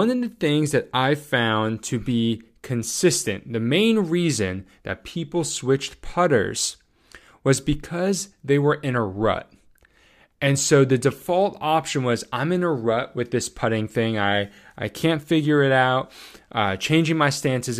of the things that I found to be consistent, the main reason that people switched putters was because they were in a rut. And so the default option was I'm in a rut with this putting thing. I, I can't figure it out. Uh, changing my stance isn't